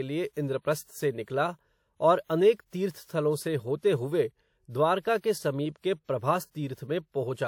लिए, इंद्रप्रस्थ से निकला, और अनेक तीर्थ स्थलों से होते हुवे, द्वारका के समीप के, प्रभास तीर्थ में पोहोचा